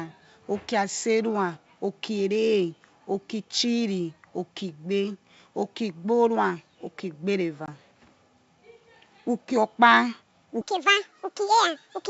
uki aserua, uki era, uki itc̣hiri, uki egbe, uki ugborua, uki igbe eva, uki okpa, uki eva, uki era, uki